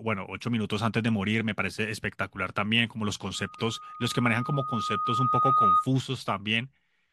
bueno, Ocho minutos antes de morir, me parece espectacular también, como los conceptos, los que manejan como conceptos un poco confusos también,